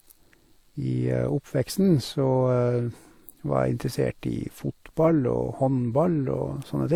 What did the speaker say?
I oppveksten så var jeg interessert i fotball og håndball og sånne